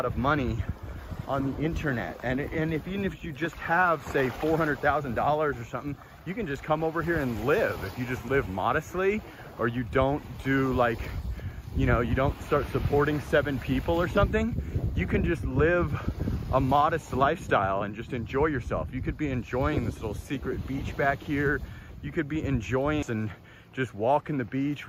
of money on the internet. And, and if, even if you just have, say, $400,000 or something, you can just come over here and live. If you just live modestly or you don't do like, you know, you don't start supporting seven people or something, you can just live a modest lifestyle and just enjoy yourself. You could be enjoying this little secret beach back here. You could be enjoying and just walking the beach